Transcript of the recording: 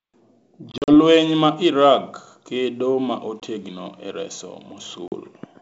Jolweny ma Irag kedo ma otegno e reso Mosul